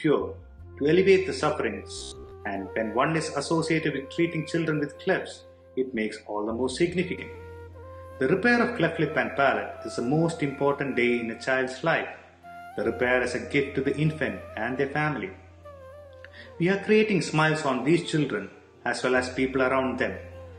cure, to alleviate the sufferings. And when one is associated with treating children with clefts, it makes all the more significant. The repair of cleft lip and palate is the most important day in a child's life. The repair is a gift to the infant and their family. We are creating smiles on these children as well as people around them.